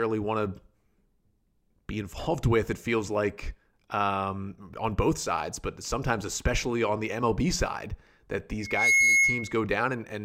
want to be involved with. It feels like um, on both sides, but sometimes especially on the MLB side, that these guys from these teams go down and, and